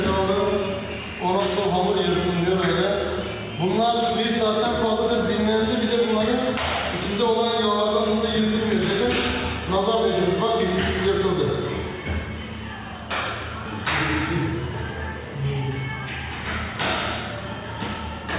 sağ olun. Ona nasıl hamur yapılıyor öyle. Bunlar bir saatten fazladır dinlendi. Bir de bunların içinde olan yağlardan da yırtılmıyor dedim. Nazar dediniz bak yırtıldı.